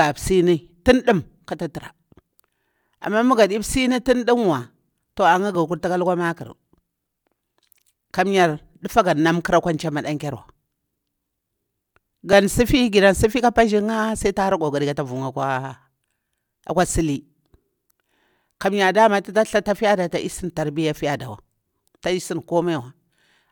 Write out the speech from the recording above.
gah sini tin ɗum kata trah. Amah magadi sini tin ɗam toh ankha gar kurti ka lukwa makar. kamiya dufiga nam kar akwa chah madan kyarwa. Gansifi grani sifi ƙah pajirnkha saita hara kukari kata vuncha akwa sili. kamiye dama tita thata afiyada tarbiya tadi sindi trabir afiyawa tadi sim kumiwa